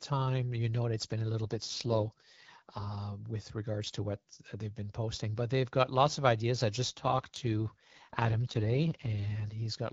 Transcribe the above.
time, you know it's been a little bit slow uh, with regards to what they've been posting, but they've got lots of ideas. I just talked to Adam today, and he's got